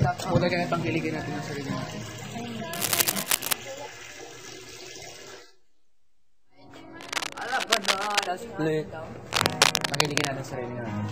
product. Oh. Muna ganyan pangkiligin natin ang sarili natin. Ala, banana. Lit. Pangkiligin natin ang sarili natin.